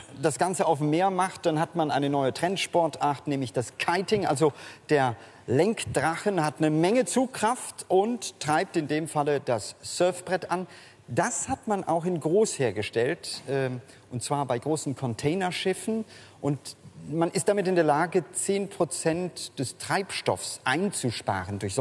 das Ganze auf dem Meer macht, dann hat man eine neue Trendsportart, nämlich das Kiting. Also der Lenkdrachen hat eine Menge Zugkraft und treibt in dem Falle das Surfbrett an. Das hat man auch in groß hergestellt, ähm, und zwar bei großen Containerschiffen. Und man ist damit in der Lage, 10 Prozent des Treibstoffs einzusparen durch